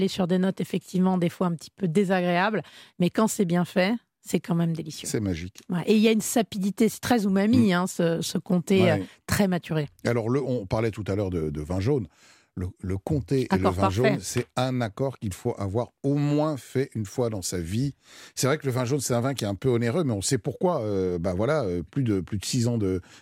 aller sur des notes effectivement des fois un petit peu désagréables. Mais quand c'est bien fait, c'est quand même délicieux. C'est magique. Et il y a une sapidité, c'est très umami, mm. hein, ce, ce, comté euh, très maturé. Alors, le, on parlait tout à l'heure de, vin jaune. Le, le comté et le vin jaune, c'est un accord qu'il faut avoir au moins fait une fois dans sa vie. C'est vrai que le vin jaune, c'est un vin qui est un peu onéreux, mais on sait pourquoi. Euh, bah voilà, euh, plus de plus de six ans de,